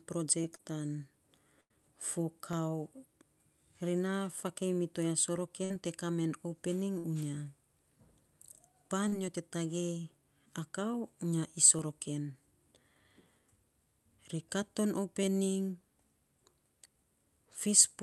protsek tan fo kau. Ri naa faakei mitoya soroken te kaa men open nin. Pan nyo te tagei a kau uya soroken. Ri kat ton open nin fis